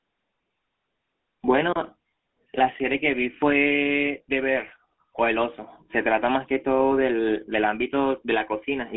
Bueno, la serie que vi fue The Bear o El Oso. Se trata más que todo del, del ámbito de la cocina y